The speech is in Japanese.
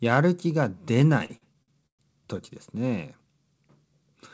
やる気が出ない時ですね。